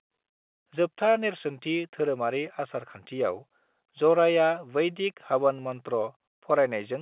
जोबथा नेरसोनथि धोरोमारि आसार खानथियाव, ज'राया वैदिक हवन मन्त्र' फरायनायजों